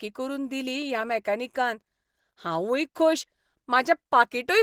करून दिली ह्या मॅकॅनिकान. हांवूंय खूश, म्हाजें पाकिटूय